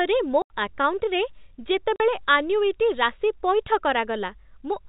ମୋ ଆକାଉଣ୍ଟରେ ଯେତେବେଳେ ଆନ୍ୟୁଇଟି ରାଶି ପୈଠ କରାଗଲା, ମୁଁ